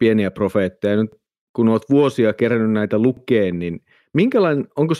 pieniä profeetteja, nyt kun olet vuosia kerännyt näitä lukeen, niin minkälainen, onko se